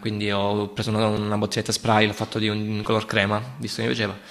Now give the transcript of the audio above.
quindi ho preso una, una bottiglietta spray, l'ho fatto di un color crema, visto che mi piaceva.